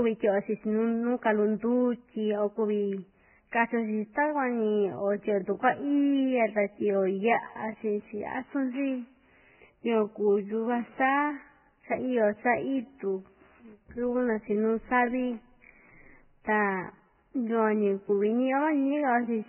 kuvi tyiꞌi‑yo chichi nuu nuu kalu ndutyi o kuvi kachi‑yo chii‑chi takuan‑ñi oo tyiꞌi‑yo tukuaiya ta tyiꞌi‑yo yaꞌa chiꞌin‑chi asɨn‑chi yukuan kuu yuva saa chaa iyo chaꞌa itu kɨvɨ nachinu savi ta yukuan‑ñi kuvi ñiꞌi‑yo mañiꞌi‑ka‑yo chiichi,